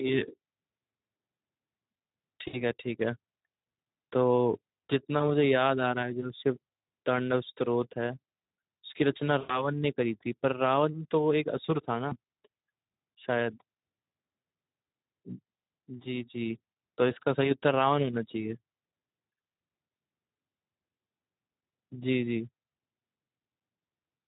ये ठीक है ठीक है तो जितना मुझे याद आ रहा है जो शिव तांडव स्तोत्र है उसकी रचना ने करी थी पर रावण तो एक असुर था ना शायद जी जी तो इसका सही उत्तर रावण होना चाहिए जी जी